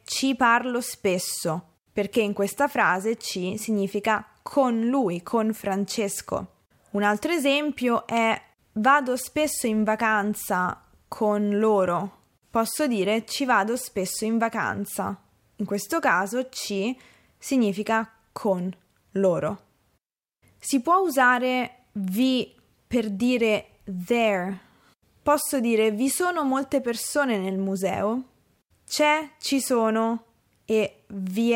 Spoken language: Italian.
ci parlo spesso, perché in questa frase ci significa con lui, con Francesco. Un altro esempio è vado spesso in vacanza con loro. Posso dire ci vado spesso in vacanza. In questo caso ci significa con loro. Si può usare vi per dire there. Posso dire vi sono molte persone nel museo. C'è, ci sono e vi